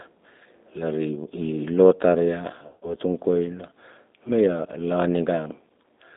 lar i lo tar ia. Avatun koina me la nunga